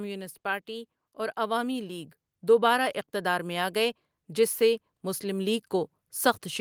communist party, اور Awami league دوبارہ اقتدار میں آگئے، جس سے مسلم لیگ کو سخت